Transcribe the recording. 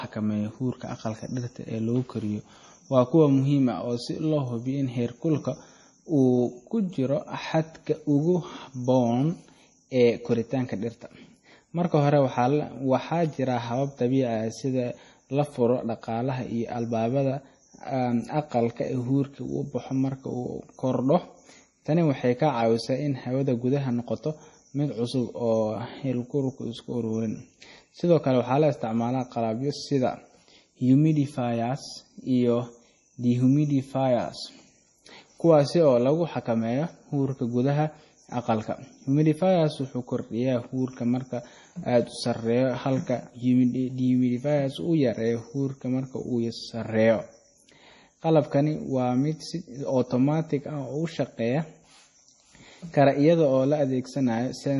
xakameeyo huurka aqalka dhirta lagu koriyo waa kuwo muhiim ah si loo hubiyo in heerka huurka uu ku jiro xadka ugu habboon ee koritaanka dhirta. Marka hore, waxaa jira habab dabiici ah sida in la furo daaqadaha iyo albaabada aqalka si huurku u baxo marka uu aad u kordho. Tani waxay ka caawisaa in hawada gudaha ay noqoto mid cusub oo aan huurku isku ururin. Sidoo kale, waxaa la isticmaalaa qalabyo sida humidifiers iyo dehumidifiers kuwaas oo lagu xakameeyo huurka gudaha aqalka. Humidifier wuxuu kordhiyaa huurka marka uu aad u hooseeyo, halka dehumidifier uu yareeyo huurka marka uu aad u sarreeyo. Qalabkani waa mid si otomaatig ah u shaqeyn kara iyadoo la adeegsanayo